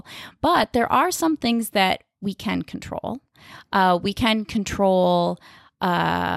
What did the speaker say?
but there are some things that we can control uh, we can control uh,